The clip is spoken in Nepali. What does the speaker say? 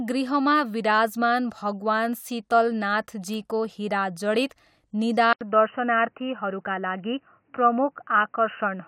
गर्भगृहमा विराजमान भगवान शीतलनाथजीको हिरा जडित निधार दर्शनार्थीहरूका लागि प्रमुख आकर्षण